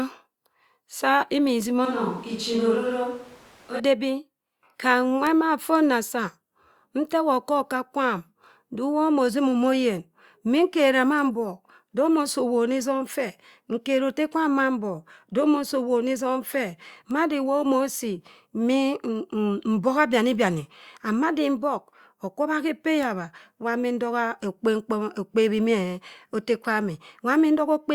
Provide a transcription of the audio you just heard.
sa imi itima onong ichina ororo ode bi. kham nwaoma ma affor da sam nto ewot kho oka- kwam di wa ano simi m ayin, minkereh mann mbok. Da eme sii owoni som ffeh. Madi wa omo ọssi mi mbogha byani byani. And madi mbọk, okwubha ka epeh yawa wa mintogha okpebhi mo atte-kwam eh. waa min ntogha